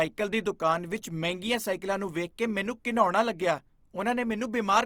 Cycle ਦੀ ਦੁਕਾਨ ਵਿੱਚ ਮਹਿੰਗੀਆਂ ਸਾਈਕਲਾਂ ਨੂੰ ਵੇਖ ਕੇ ਮੈਨੂੰ ਘਿਣਉਣਾ ਲੱਗਿਆ। ਉਨ੍ਹਾਂ ਨੇ ਮੈਨੂੰ ਬਿਮਾਰ